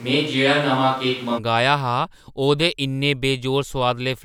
में जेह्ड़ा नमां केक मंगाया हा, ओह्दे इन्ने बेजोड़ सोआदले